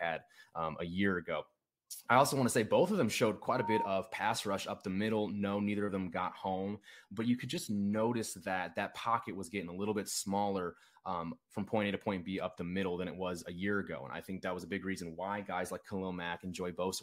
had um, a year ago. I also want to say both of them showed quite a bit of pass rush up the middle. No, neither of them got home, but you could just notice that that pocket was getting a little bit smaller um, from point A to point B up the middle than it was a year ago. And I think that was a big reason why guys like Khalil Mack and Joey Bosa